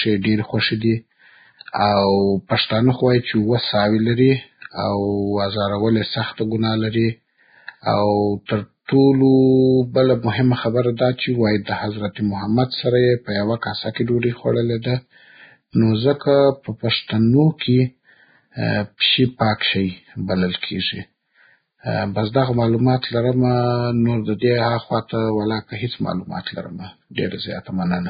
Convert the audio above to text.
یې ډېرې خوښې دي؛ او پښتانه خو وای چې اووه ساوې لري؛ او ازارول يې سخته ګونا لري؛ او تر ټولو بله مهمه خبره دا چې وای د حضرت محمد سره يې په يوه کاسه کې ډوډۍ خوړلې ده. نو ځکه په پښتنو کې پیشی پاک شی بلل کېږي. بس دغه مالومات لرمه نور د دې اخوا ته ولاکه هېڅ مالومات لرمه. ډېره زياته مننه.